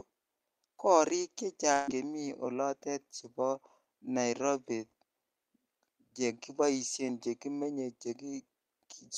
korik chechang chemii olotet chebo Nairobi chekiboishen, chekimenye,